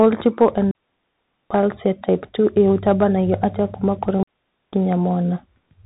multiple neoplasia type 2A ũngĩtambio atĩa kuma kũrĩ nginya mwana?